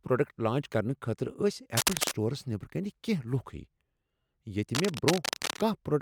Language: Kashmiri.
پروڈکٹ لانچ کرنہٕ خٲطرٕ ٲسۍ ایپل سٹورس نٮ۪بر صرف کینٛہہ لوکھٕیہ ییٚتہ مےٚ برونہہ کانٛہہ